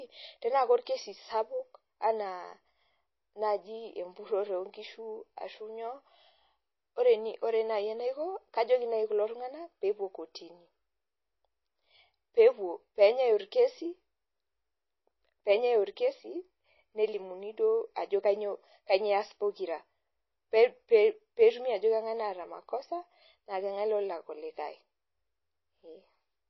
tenaa naaji korkesi sapuk enaa naaji empurore oonkishu ore naaji enaiko kajoki naaji kulo tung'anak pee epuo kotini pee enyae orkesi nelimuni ajo kainyoo eas pokira pee etumoki ajo keng'ae naata makosa naa keng'ae nalak olikae.